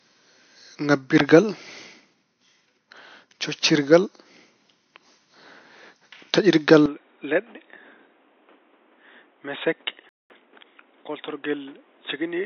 ŋabbirgal, coktirgal, taƴirgal leɗɗe, mesekke, koortorgel ceegeneeɗi-